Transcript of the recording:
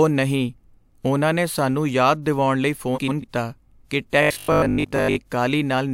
ਓਹ ਨਹੀਂ! ਉਨ੍ਹਾਂ ਨੇ ਸਾਨੂੰ ਯਾਦ ਦਿਵਾਉਣ ਲਈ ਫੋਨ ਕੀਤਾ ਕਿ ਟੈਕਸ ਭਰਨ ਦੀ ਤਰੀਕ ਕਾਹਲੀ ਨਾਲ